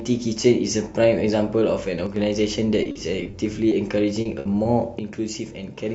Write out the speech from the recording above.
kitchen is A prime example of an organisation that is actively encouraging A more inclusive and caring